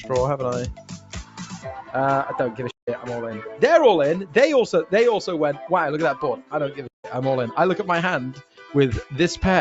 draw, haven't I? Uh, I don't give a shit. I'm all in. They're all in. They also they also went, wow, look at that board. I don't give a shit. I'm all in. I look at my hand with this pair